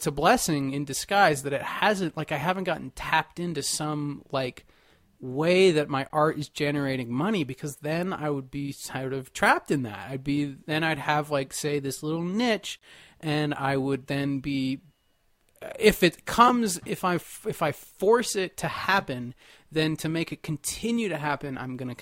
a blessing in disguise that it hasn't like I haven't gotten tapped into some like way that my art is generating money because then I would be sort of trapped in that. I'd be then I'd have like say this little niche and I would then be if it comes if I if I force it to happen, then to make it continue to happen, I'm going to